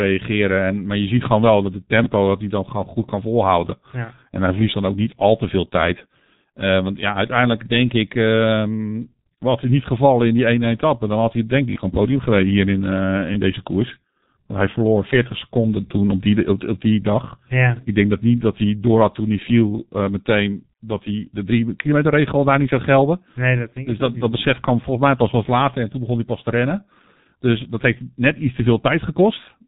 reageren. En, maar je ziet gewoon wel dat het tempo, dat hij dan gewoon goed kan volhouden. Ja. En hij verliest dan ook niet al te veel tijd. Eh, want ja, uiteindelijk denk ik... Ehm, wat hij niet gevallen in die ene etappe, dan had hij denk ik gewoon podium gereden hier in, eh, in deze koers. Want hij verloor 40 seconden toen op die, op, die dag. Ja. Ik denk dat niet dat hij door had toen hij viel eh, meteen dat hij de drie kilometer regel daar niet zou gelden. Nee, dat denk dus ik dat, dat besef kwam volgens mij pas wat later en toen begon hij pas te rennen. Dus dat heeft net iets te veel tijd gekost.